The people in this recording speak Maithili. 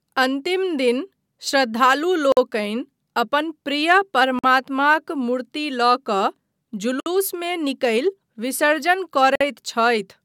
अन्तिम दिन श्रद्धालुलोकनि अपन प्रिय परमात्माक मूर्ति लऽ कऽ जुलूसमे निकलि विसर्जन करैत छथि।